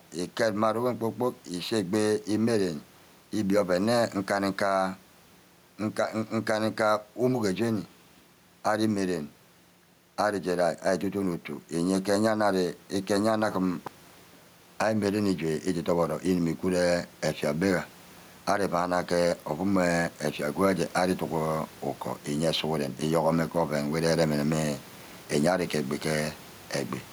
îket mme aru-wor kpor-kpork eshi egbi ime-ren. egbi oven nne nkanika. nkanika emugo-jeni arí mey ren. ari ije ría. arí edun-duno otu iye ke ayenna arí. ke ayenna aǵim. ari vana ke ouum mme ke effia gwor j́e. ari íduck ukoh iye sughuren. iyourgorme ke oven ire-rem iya arí ke egbi ke egbi